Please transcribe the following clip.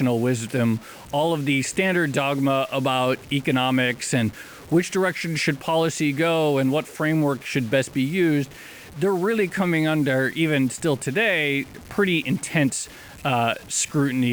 wisdom, all of the standard dogma about economics and which direction should policy go and what framework should best be used. They're really coming under, even still today, pretty intense uh, scrutiny